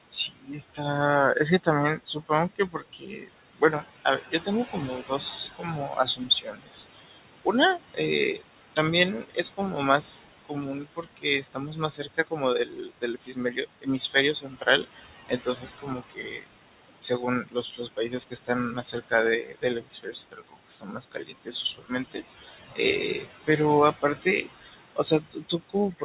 Sí, está, es que también supongo que porque, bueno, a ver, yo tengo como dos como asunciones. Una eh, también es como más común porque estamos más cerca como del, del hemisferio, hemisferio central, entonces como que según los, los países que están más cerca de- del hemisferio central como que están más calientes usualmente. Eh, pero aparte, o sea, ¿tú, tú cómo por qué